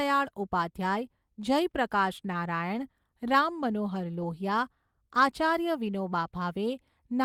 દીનદયાળ ઉપાધ્યાય, જયપ્રકાશ નારાયણ, રામ મનોહર લોહિયા, આચાર્ય વિનોબા ભાવે,